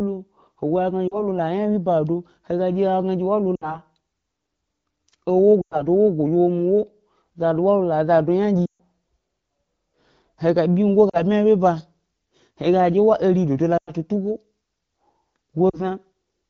wyi lo, he wo a gna dye lo la yna wyi é ʻba do, he ga dye a gna ɗye wa lo ewo zado wo go dye wo mu ʻwo, zado wa lo la zado yna dyi, he ga byingo bmya é wyeba, he ga ɗye wa eri dodo la tu tugo, wo